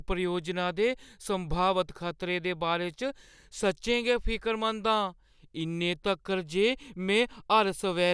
परियोजना दे संभावत खतरें दे बारे च सच्चें गै फिकरमंद आं, इन्ने तक्कर जे में हर सवेरै